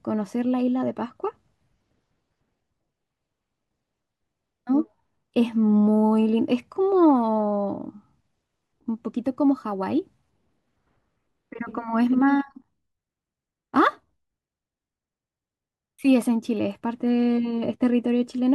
conocer la isla de Pascua, ¿no? Es muy lindo. Es como un poquito como Hawái, pero como es más... Ah, sí, es en Chile, es parte, es territorio chileno.